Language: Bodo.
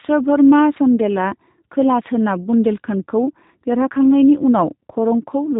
यश'भर्मा चन्देलआ खोला सोनाब बुन्देलखन्डखौ देरहाखांनायनि उनाव खरंखौ